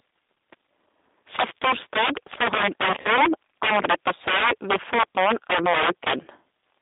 Sist torsdag så han ei ørn angripe sau ved foten av Mauken.